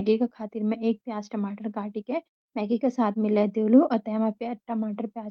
मैगी का खातिर मैं एक पन म प्याज टमाटर काटी के मैगी के साथ म मिलाई दयालु। ते का बाद प्याज टमाटर